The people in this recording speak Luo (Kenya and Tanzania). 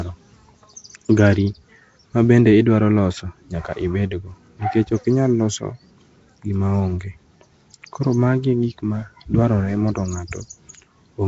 gari mabende idwaro loso nyaka ibedgo nikech okinyaloso gimaonge. Koro magi e gik madwarore mondo ng'ato